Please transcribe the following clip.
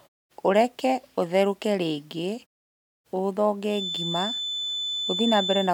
ũreke ũtherũke rĩngĩ, ũthonge ngima, ũthiĩ nambere na